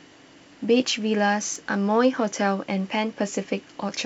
Beach Villas Amoy Hotel and Pan Pacific Orchard